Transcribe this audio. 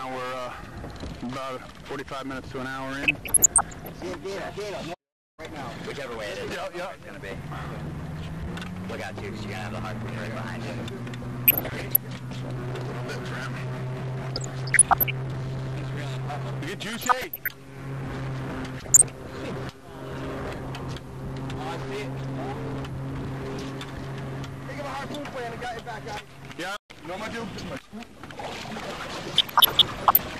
we're uh, about 45 minutes to an hour in. Uh, uh, right now. Whichever way it is, yep, yep. it's going to be. Look out, too, because you're going to have the harpoon right behind you. Okay. Just want to do a little bit for him reeling. Uh-oh. Get juicy. Oh, see. it. Think of a harpoon plan and got it back guys. Yeah. No, my dude.